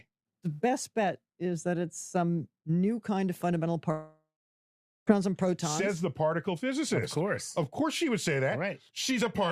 The best bet is that it's some new kind of fundamental neutrons and protons. Says the particle physicist. Of course. Of course she would say that. All right. She's a